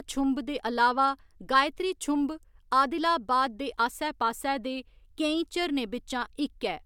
छुंभ दे अलावा गायत्री छुंभ आदिलाबाद दे आस्सै पास्सै दे केईं झरनें बिच्चा इक ऐ।